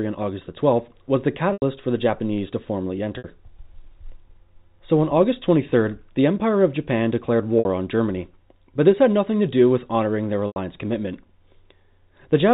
on August 12 was the catalyst for the Japanese to formally enter. So on August 23, the Empire of Japan declared war on Germany, but this had nothing to do with honoring their alliance commitment. The